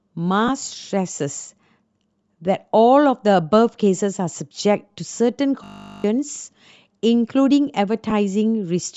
Mas stresses that all of the above cases are subject to certain conditions including advertising